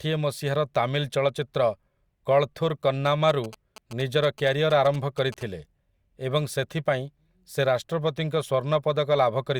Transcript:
ମସିହାର ତାମିଲ୍ ଚଳଚ୍ଚିତ୍ର କଳଥୁର୍ କନ୍ନାମାରୁ ନିଜର କ୍ୟାରିଅର ଆରମ୍ଭ କରିଥିଲେ ଏବଂ ସେଥିପାଇଁ ସେ ରାଷ୍ଟ୍ରପତିଙ୍କ ସ୍ୱର୍ଣ୍ଣ ପଦକ ଲାଭକରିଥିଲେ